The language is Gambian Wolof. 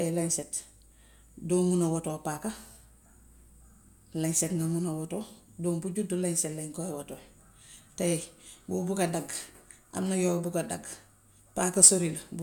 tay lañset doo muna watoo paaka, lañset nga mun a watoo. Doom bu juddu lanset lañ koy watee. Tay boo bugg a dag; am na yoo bugg a dagg paaka sori la, boo